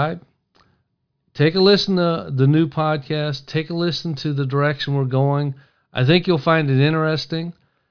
Take a listen to the new podcast. Take a listen to the direction we're going. I think you'll find it interesting.